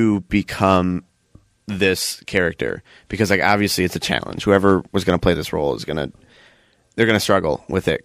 become this character because, like, obviously it's a challenge. Whoever was going to play this role is going to they're going to struggle with it